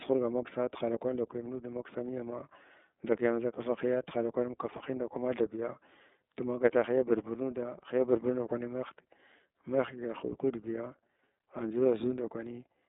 chuharga maksa tihala kwan ndakwani mai nud maksamiyama ndʒa kiyam ʒakafa ʒhiya tihala kwan kafa hiya ndakwani mathabiya tumaba ta hiya burbur nuɗa hiiya burbur ndakwani magh mai hiyəky gar huɗ kuda andʒu aʒuw ndakwani